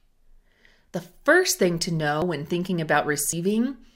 The first thing to know when thinking about receiving